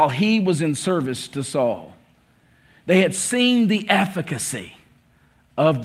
he was in service to Saul. They had seen the efficacy of